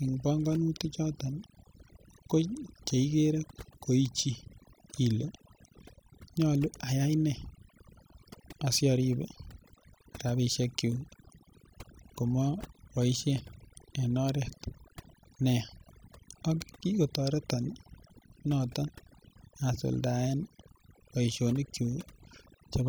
en panganutik choton ko cheigere ko ichii ile nyolu ayai nee asiarip rabisiekchuk komaboisien en oreet neya ak kikotoreton noton asuldaen boisionikchuk chebo